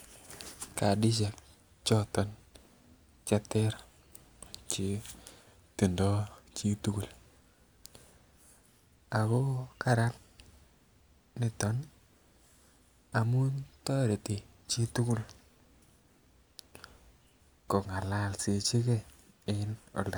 katishek choton cheter chetindo chitukul ako karan niton amun toreti chitukul kongololsechigee en olda